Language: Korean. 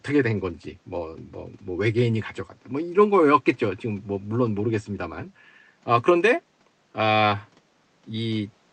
어떻게 된 건지 뭐뭐뭐 뭐, 뭐 외계인이 가져갔다 뭐 이런 거였겠죠. 지금 뭐 물론 모르겠습니다만 아, 그런데 아, 이